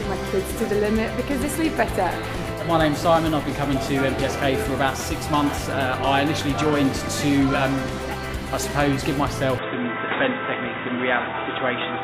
my kids to the limit because they sleep better. My name's Simon, I've been coming to MPSK for about six months. Uh, I initially joined to um, I suppose, give myself some defence techniques in reality situations.